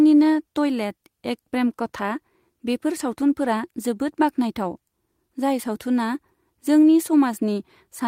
toilet Ek Prem Katha, बेफोर सावथुनफोरा जोबोद बाख्नायथाव, जाय सावथुना जोंनि समाजनि